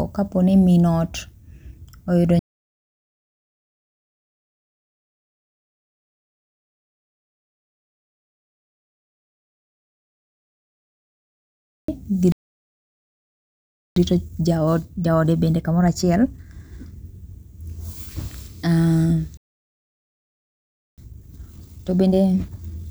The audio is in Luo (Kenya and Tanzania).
kaponi min ot yudo nya girito jaode bende kamoro achiel to bende